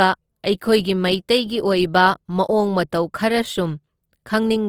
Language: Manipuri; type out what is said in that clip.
ꯑꯩꯈꯣꯏꯒꯤ ꯃꯩꯇꯩꯒꯤ ꯑꯣꯏꯕ ꯃꯑꯣꯡ ꯃꯇꯧ ꯈꯔ ꯁꯨꯝ